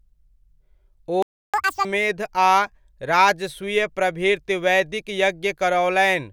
ओ अश्वमेध आ राजसूय प्रभृत वैदिक यज्ञ करओलनि।